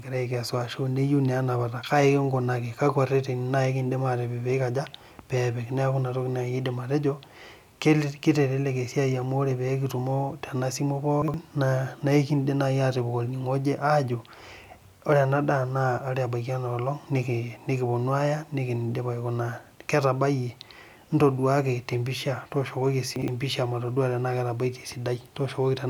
nikikesu neyieu na enapata kai kinkunaki? Kakwa reteni kidim atipik petum kitelelk esiai amu ore pekitumo tenewueji na ekindim atipik retenu ajo ore embaki enkolong naje nikiponu aya ketabayie ntoduaki temapisha tonduaki